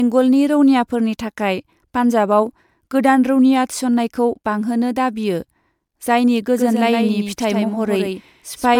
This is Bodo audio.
बेंगलनि रौनियाफोरनि थाखाय पान्जाबाव गोदान रौनिया थिसननायखौ बांहोनो दाबियो, जायनि गोजोनलायैनि फिथाइ महरै सिफाइ